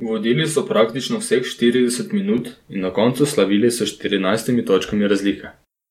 Vodili so praktično vseh štirideset minut in na koncu slavili s štirinajstimi točkami razlike.